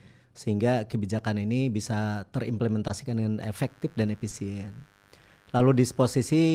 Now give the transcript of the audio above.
sehingga kebijakan ini bisa terimplementasikan dengan efektif dan efisien. Lalu disposisi